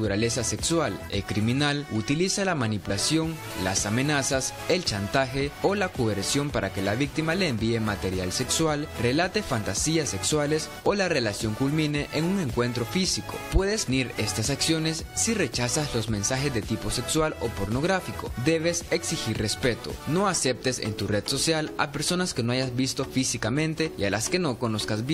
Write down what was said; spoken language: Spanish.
naturaleza sexual. El criminal utiliza la manipulación, las amenazas, el chantaje o la coerción para que la víctima le envíe material sexual, relate fantasías sexuales o la relación culmine en un encuentro físico. Puedes prevenir estas acciones si rechazas los mensajes de tipo sexual o pornográfico. Debes exigir respeto. No aceptes en tu red social a personas que no hayas visto físicamente y a las que no conozcas